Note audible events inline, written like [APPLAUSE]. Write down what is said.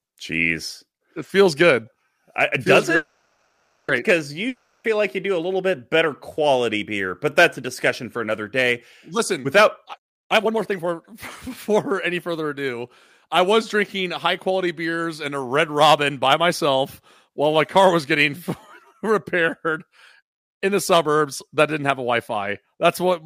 Jeez, it feels good. I, it Feels does it? Because usually feel like you do a little bit better quality beer, but that's a discussion for another day. Listen, Without I have one more thing before [LAUGHS] before any further ado. I was drinking high quality beers and a Red Robin by myself while my car was getting [LAUGHS] repaired, in the suburbs that didn't have a Wi-Fi. That's what